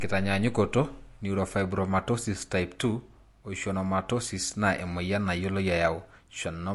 tenkinyanyukoto , neurofibromatosis type 2 oschwannomatosis na emoyian nayioloi eyau schwannomas